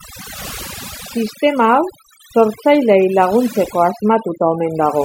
Sistema hau sortzaileei laguntzeko asmatuta omen dago.